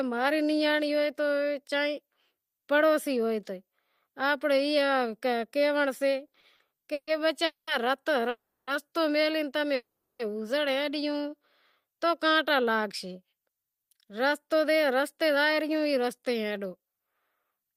ماں ری نیانڑی ہوئے چاں پڑوسی ہوئے آنپڑے ای کہونڑ سے کہ بچا کہ تمیں رستو میلہے زنڑ ہیلوں تو کانٹا لاگشیں رستو زائے ریوں رستے ہالو،